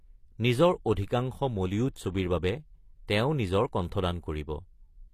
নিজৰ অধিকাংশ মলিউড ছবিৰ বাবে তেওঁ নিজৰ কণ্ঠদান কৰিব।